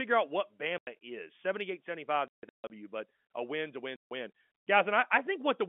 figure out what Bama is. 78 75, they get the W, but a win's a win's win. Guys, and I, I think what the